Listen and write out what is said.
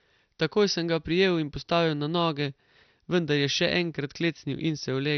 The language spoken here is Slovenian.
Takoj sem ga prijel in postavil na noge, vendar je še enkrat klecnil in se